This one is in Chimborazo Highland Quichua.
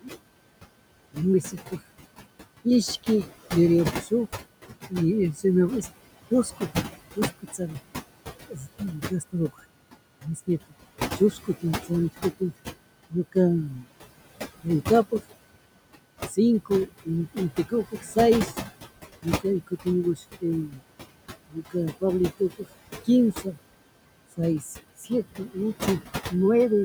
Mercedeshpa ishki, shuk y Ernestinapush ishki, chushkuta charin, ñuka Arturupukka bisnieto chushkuta tiyan chaymunta kutintik, ñuka Toitapuk, cinco y Intikupak seis, ñuka kutin imashutik ñuka Pablitupuk quinsha, seis, siete, ocho, nueve.